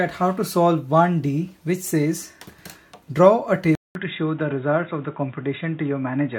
at how to solve 1d which says Draw a table to show the results of the competition to your manager.